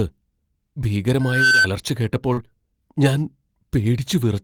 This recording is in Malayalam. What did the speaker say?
ഭീകരമായ ഒരു അലർച്ച കേട്ടപ്പോൾ ഞാൻ പേടിച്ചു